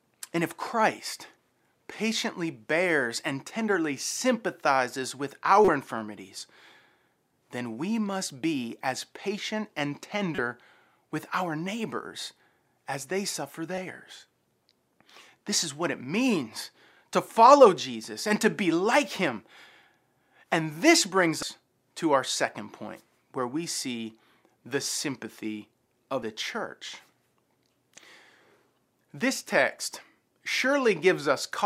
And if Christ patiently bears and tenderly sympathizes with our infirmities, then we must be as patient and tender with our neighbors as they suffer theirs. This is what it means to follow Jesus and to be like him. And this brings us to our second point, where we see the sympathy of the church. This text surely gives us